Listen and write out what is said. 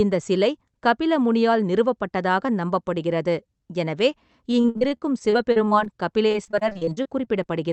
இந்தச் சிலை கபில முனியால் நிறுவப்பட்டதாக நம்பப்படுகிறது, எனவே இங்கிருக்கும் சிவபெருமான் கபிலேஸ்வரர் என்று குறிப்பிடப்படுகிறார்.